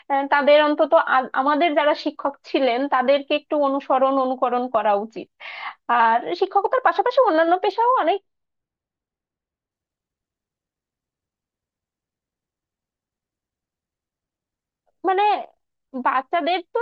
আহ, তাদের অন্তত আ- আমাদের যারা শিক্ষক ছিলেন তাদেরকে একটু অনুসরণ অনুকরণ করা উচিত আর শিক্ষকতার পাশাপাশি অন্যান্য পেশাও মানে বাচ্চাদের তো